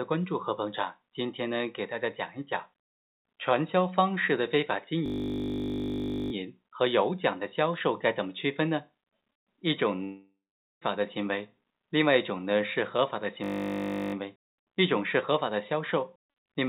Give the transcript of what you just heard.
的关注和捧场。今天呢，给大家讲一讲传销方式的非法经营和有奖的销售该怎么区分呢？一种法的行为，另外一种呢是合法的行为；一种是合法的销售，另